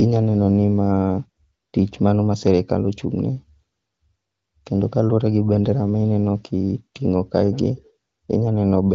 inya neno ni ma tich mano ma sirikal ochung'ye, kendo kalure gi bendera mineno kiting'o kaegi, inya neno